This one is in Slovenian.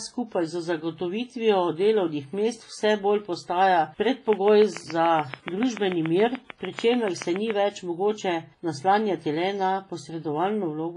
skupaj z zagotovitvijo delovnih mest vse bolj postaja predpogoj za družbeni mir, pri čemer se ni več mogoče naslanjati le na posredovalno vlogo